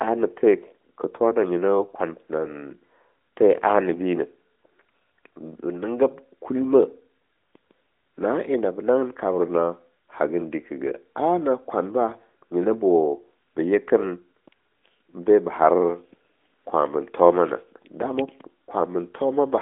ana the ka thowa nyeno kwanthe nam-the anabine be ninggeb kulmeh na en nabe nanggin n kabrena hagan dikig ana kwanba nyena bo ba yeken be ba har kwandon thomana, dama kwanbe thoma ba